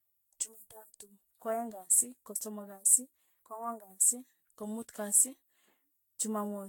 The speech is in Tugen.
Chumatatu, kwaeng' kasi, kosomok kasi, kwang'wan kasi, komut kasi, chumamos,